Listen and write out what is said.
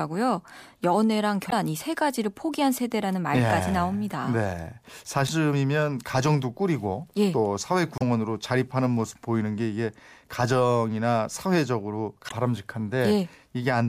세대라고요. 연애랑 출산 이 세 가지를 포기한 세대라는 말까지 예. 나옵니다. 네. 사실 즈음이면 가정도 꾸리고 예. 또 사회 구성원으로 자립하는 모습 보이는 게 이게 가정이나 사회적으로 바람직한데 예. 이게 안